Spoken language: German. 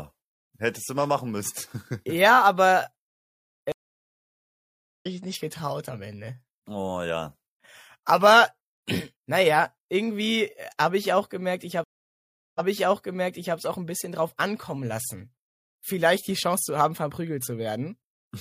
hättest du mal machen müssen. ja, aber, mich nicht getraut am Ende. Oh ja. Aber, naja, irgendwie äh, habe ich auch gemerkt, ich habe es auch ein bisschen drauf ankommen lassen. Vielleicht die Chance zu haben, verprügelt zu werden.